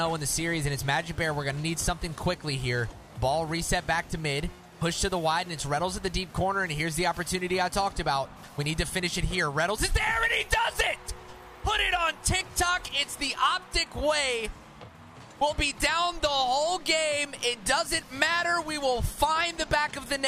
in the series, and it's MajicBear. We're going to need something quickly here. Ball reset back to mid. Push to the wide, and it's Retals at the deep corner, and here's the opportunity I talked about. We need to finish it here. Retals is there, and he does it! Put it on TikTok. It's the optic way. We'll be down the whole game. It doesn't matter. We will find the back of the